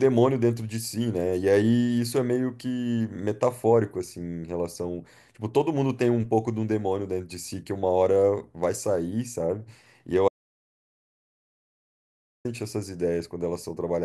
demônio dentro de si, né? E aí isso é meio que metafórico assim em relação, tipo, todo mundo tem um pouco de um demônio dentro de si que uma hora vai sair, sabe? E eu interessante essas ideias quando elas são trabalhadas